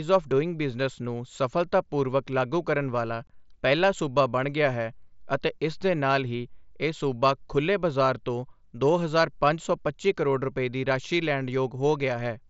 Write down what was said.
Of doing business ਨੂੰ ਸਫਲਤਾਪੂਰਵਕ ਲਾਗੂ ਕਰਨ ਵਾਲਾ ਪਹਿਲਾ ਸੂਬਾ ਬਣ ਗਿਆ ਹੈ ਅਤੇ ਇਸ ਦੇ ਨਾਲ ਹੀ ਇਹ ਸੂਬਾ ਖੁੱਲੇ ਬਜ਼ਾਰ ਤੋਂ ਦੋ ਹਜ਼ਾਰ ਪੰਜ ਸੌ ਪੱਚੀ ਕਰੋੜ ਰੁਪਏ ਦੀ ਰਾਸ਼ੀ ਲੈਣ ਯੋਗ ਹੋ ਗਿਆ ਹੈ।